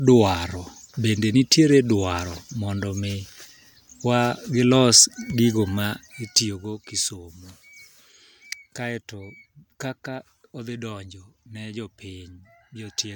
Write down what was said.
dwaro, bende nitiere dwaro mondo mi wa gilos gigo ma itiyogo kisomo. Kaeto kaka odhi donjo ne jopiny, jo